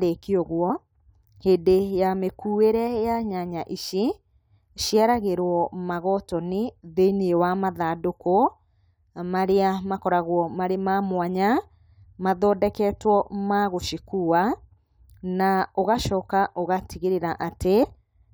warĩkia ũgũo, hĩndĩ ya mĩkuĩre ya nyanya ici ciaragĩrwo magotoni thĩinĩ wa mathandũkũ marĩa makoragwo marĩ ma mwanya mathondeketwo magũcikua, na ũgacoka ũgatigĩrĩra atĩ